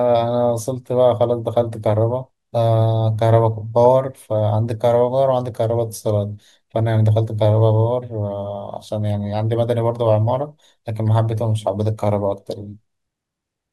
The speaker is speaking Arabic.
أنا وصلت بقى خلاص دخلت كهرباء آه كهرباء باور فعندي كهرباء باور وعندي كهرباء اتصالات فأنا يعني دخلت كهرباء باور آه عشان يعني عندي مدني برضه وعمارة لكن ما حبيتهمش حبيت الكهرباء أكتر